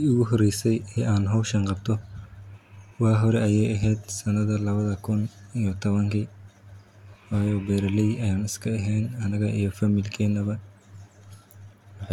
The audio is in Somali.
iguhoreyse ee aan hawshan qabto waag hore ayee eheed sanadkii lawadha kun iyo tawanki, wayo beeraley ayaan iskaeheen anaga iyo familkeena bo waxey